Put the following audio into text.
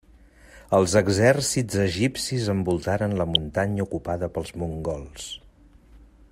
Els exèrcits egipcis envoltaren la muntanya ocupada pels mongols.